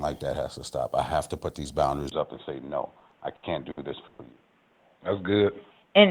like that has to stop. I have to put these boundaries up and say, no, I can't do this for you. That's good. And and that's good.